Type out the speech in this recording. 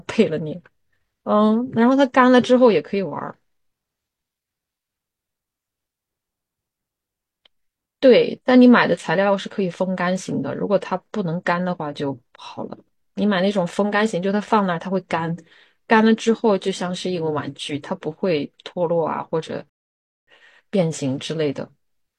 配了捏。嗯，然后它干了之后也可以玩对，但你买的材料是可以风干型的，如果它不能干的话就不好了。你买那种风干型，就它放那儿它会干，干了之后就像是一个玩具，它不会脱落啊或者变形之类的，